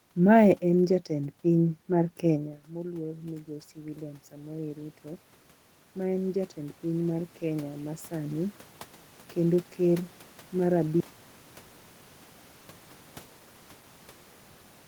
Mae en jatend piny mar Kenya moluor migosi William Samoei Ruto. Ma en jatend piny mar Kenya masani, Kendo ker mar abich